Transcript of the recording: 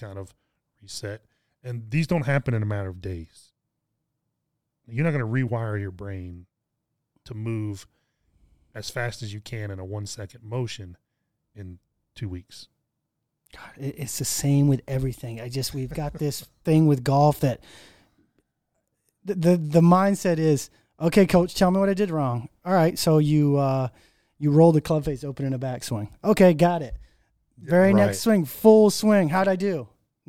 kind of reset. And these don't happen in a matter of days. You're not going to rewire your brain to move as fast as you can in a one second motion in two weeks. God, it's the same with everything. I just we've got this thing with golf that the, the, the mindset is okay, coach. Tell me what I did wrong. All right, so you uh, you roll the club face open in a backswing. Okay, got it. Very right. next swing, full swing. How'd I do?